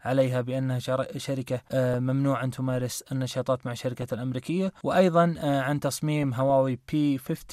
عليها بأنها شركة ممنوع أن تمارس النشاطات مع الشركة الأمريكية وأيضا عن تصميم هواوي هواوي بي 50